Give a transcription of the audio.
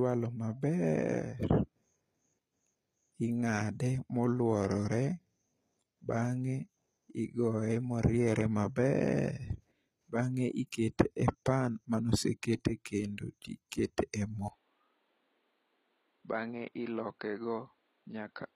dwalo maber, ing'ade moluorore ,bang'e igoye moriere maber, bang'e ikete e pan manoseket e kendo tikete e moo . Bang'e iloke go nyaka